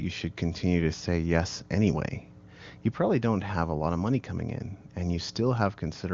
you should continue to say yes anyway you probably don't have a lot of money coming in, and you still have considerable